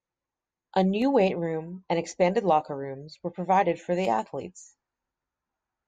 A new weight room and expanded locker rooms were provided for the athletes.